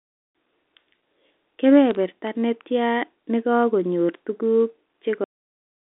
Kebeberta netia nekakonyor tukuk chekakilisten